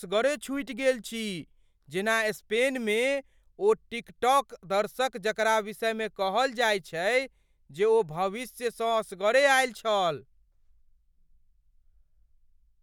असगरे छुटि गेल छी जेना स्पेन मे ओ टिकटॉक दर्शक जकरा विषयमे कहल जायत छै जे ओ भविष्यसँ असगरे आयल छल।